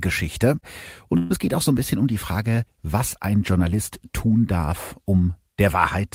Kriminalgeschichte. Und es geht auch so ein bisschen um die Frage, was ein Journalist tun darf, um der Wahrheit